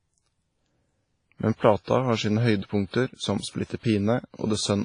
Men plata har sine høydepunkter, som «Splitter pine» og «The Sun